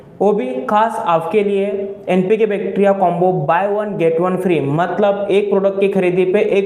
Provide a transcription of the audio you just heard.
वो भी खास आपके लिए N K bacteria combo buy one get one free मतलब एक प्रोडक्ट की खरीदी पे एक